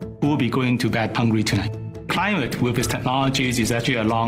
who will be going to bed hungry tonight. Climate with its technologies is actually along